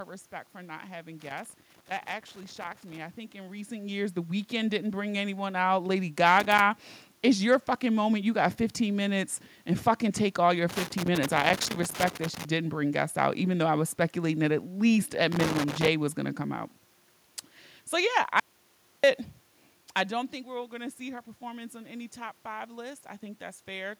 respect for not having guests. That actually shocked me. I think in recent years, The Weeknd didn't bring anyone out. Lady Gaga it's your fucking moment. You got 15 minutes and fucking take all your 15 minutes. I actually respect that she didn't bring guests out, even though I was speculating that at least at minimum Jay was going to come out. So yeah, I it. I don't think we're going to see her performance on any top five list. I think that's fair